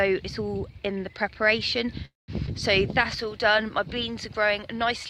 So it's all in the preparation. So that's all done. My beans are growing nicely